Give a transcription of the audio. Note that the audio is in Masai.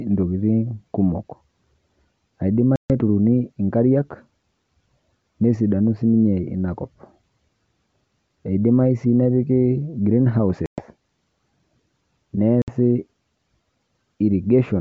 intokitin kumok. Aidimai neturuni inkariak nesidanu siinye inakop. Eidimayu sii nepiki greenhouses neesi  irrigation